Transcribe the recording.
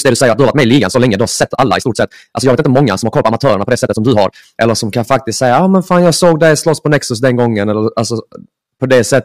det du säger att du har varit med i ligan så länge. Du har sett alla i stort sett. Alltså jag vet inte många som har koll på amatörerna på det sättet som du har. Eller som kan faktiskt säga, ja ah, men fan jag såg dig slåss på Nexus den gången. Eller, alltså, på det sättet.